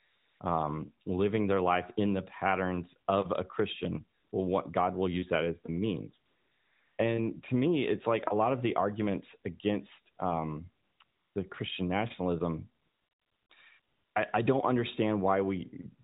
um, living their life in the patterns of a Christian will want God will use that as the means. And to me, it's like a lot of the arguments against um, the Christian nationalism. I, I don't understand why we